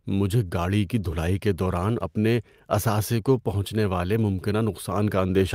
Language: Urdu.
مجھے گاڑی کی دھلائی کے دوران اپنے اثاثے کو پہنچنے والے ممکنہ نقصان کا اندیشہ